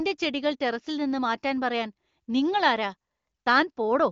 എന്‍റെ ചെടികൾ ടെറസിൽ നിന്ന് മാറ്റാൻ പറയാൻ നിങ്ങൾ ആരാ? താന്‍ പോടോ!